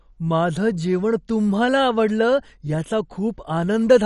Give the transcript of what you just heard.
माझं जेवण तुम्हाला आवडलं याचा खूप आनंद